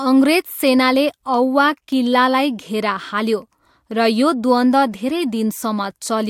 अङ्ग्रेज सेनाले औवा किल्लालाई घेरा हाल्यो र यो द्वन्द्व धेरै दिनसम्म चल्यो।